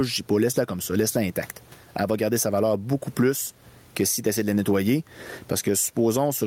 touche-y pas, laisse-la comme ça, laisse-la intacte. Elle va garder sa valeur beaucoup plus que si tu essaies de la nettoyer. Parce que supposons sur